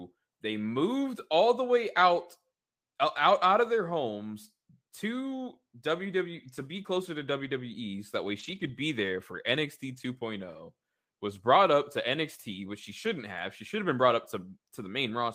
they moved all the way out out out of their homes to WWE to be closer to WWE, so that way she could be there for NXT 2.0. Was brought up to NXT, which she shouldn't have. She should have been brought up to to the main